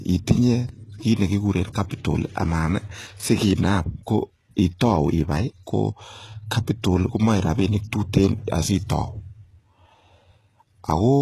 itinye kit ne kiguren capital anan ii siginam itau ibai ko capital ko moe rapinik tuten asitau. Ago